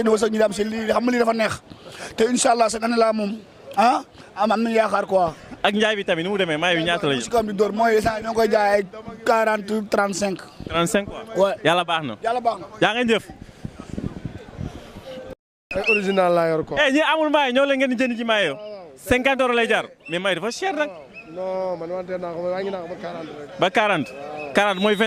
i wërsëg am seen lii xam nga lii dafa neex te incha allah seen année ah am am nañu yaakaar quoi. ak njaay bi tamit ni mu demee maay ngi ñaata la. comme di dóor mooy saa ñoo ngi koy jaay ay quarante trente baax na. yàlla baax na jaa ngeen jëf. ay original laa yor quoi. Eh, ñi amul maay ñoo leen ngeen di jënd ci maay yow. cinquante euros lay jaar mais maay dafa cher nag. non man wante naa ko ba wàññi naa ba quarante rek. mooy vingt